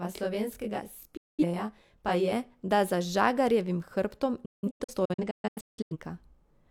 slovenskega spidveja pa je, da za Žagarjevim hrbtom ni dostojnega naslednika.